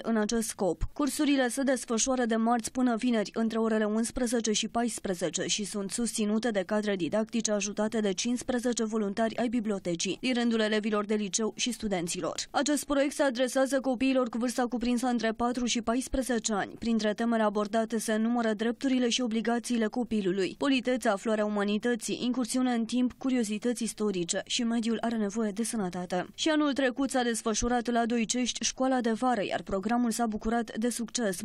în acest scop. Cursurile se desfășoară de marți până vineri, între orele 11 și 14 și sunt susținute de cadre didactice ajutate de 15 voluntari ai bibliotecii, din rândul elevilor de liceu și studenților. Acest proiect se adresează copiilor cu vârsta cuprinsă între 4 și 14 ani, printre teme Temele abordate se numără drepturile și obligațiile copilului, Politeța, floarea umanității, incursiune în timp, curiozități istorice și mediul are nevoie de sănătate. Și anul trecut s-a desfășurat la Doicești școala de vară, iar programul s-a bucurat de succes,